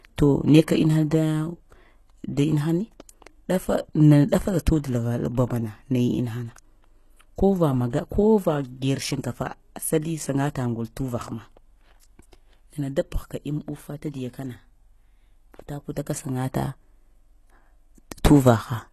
to neka inaha da da inahani ɗafa na dafa stodal ghla bamana naye inahana ko va nga kova gər shinkafa asli saŋgta gwol tuvagha ma na da phgka imufa tadiya kana puta-putaka saŋgata tuvagha